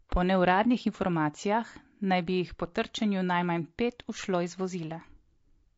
Po neuradnih informacijah naj bi jih po trčenju najmanj pet ušlo iz vozila.